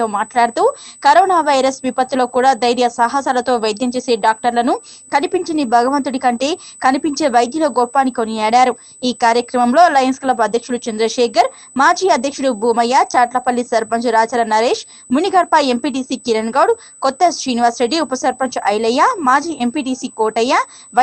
మాట్లాడుతూ corona virus విపత్తులో కూడా ధైర్య సాహసాలతో వైద్యం చేసే డాక్టర్లను కనిపించని భగవంతుడి కంటే కనిపించే వైద్యుల గొప్పాన్ని కొనియాడారు ఈ కార్యక్రమంలో లయన్స్ క్లబ్ అధ్యక్షుడు చంద్రశేఖర్ మాజీ అధ్యక్షుడు భూమయ్య చాట్లపల్లి సర్పంచ్ రాచల నరేష్ మునిగర్ప ఎంపీటీసీ కిరణ్ గౌడ్ కొత్త శ్రీనివాస్ రెడ్డి ఉప సర్పంచ్ ఐలయ్య మాజీ ఎంపీటీసీ కోటయ్య